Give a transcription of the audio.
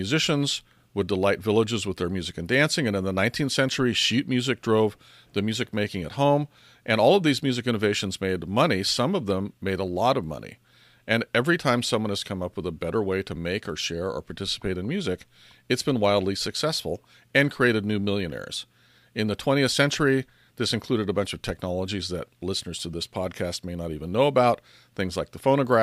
musicians would delight villages with their music and dancing. And in the 19th century, sheet music drove the music making at home. And all of these music innovations made money. Some of them made a lot of money. And every time someone has come up with a better way to make or share or participate in music, it's been wildly successful and created new millionaires. In the 20th century, this included a bunch of technologies that listeners to this podcast may not even know about, things like the phonograph,